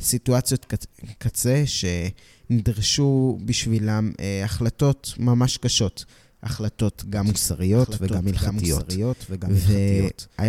סיטואציות קצה שנדרשו בשבילם אה, החלטות ממש קשות, החלטות גם מוסריות וגם הלכתיות. והיה